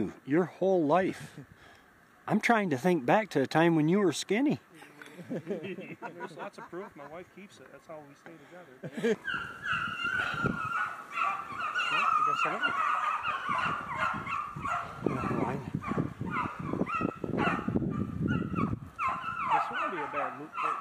you your whole life. I'm trying to think back to a time when you were skinny. There's lots of proof. My wife keeps it. That's how we stay together seven. Line. This wouldn't be a bad loop for